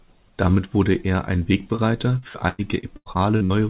Damit wurde er ein Wegbereiter für einige epochale Neuerung